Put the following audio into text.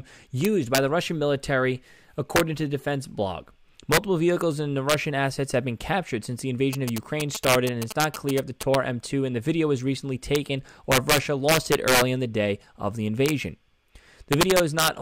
used by the Russian military, according to the defense blog. Multiple vehicles and the Russian assets have been captured since the invasion of Ukraine started, and it's not clear if the Tor M2 in the video was recently taken or if Russia lost it early in the day of the invasion. The video is not